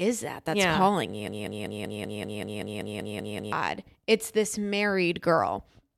is that that's yeah. calling you? God, it's this married girl.